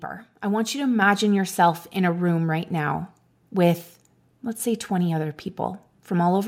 I want you to imagine yourself in a room right now with, let's say, 20 other people from all over